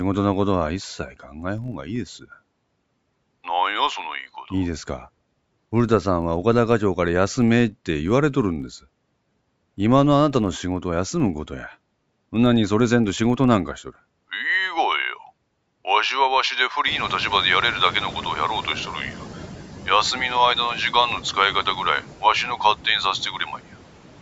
事のことは一切考えん方がいいです。なんやそのいいこと。いいですか。古田さんは岡田課長から休めって言われとるんです。今のあなたの仕事は休むことや。んなにそれせんと仕事なんかしとる。いいがよ。わしはわしでフリーの立場でやれるだけのことをやろうとしとるんや。休みの間の時間の使い方ぐらいわしの勝手にさせてくれまんや。